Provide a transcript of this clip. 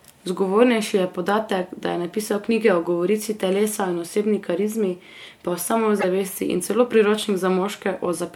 Zgovornejši je podatek, da je napisal knjige o govorici telesa in osebni karizmi, pa o samozavesti in celo priročnik za moške o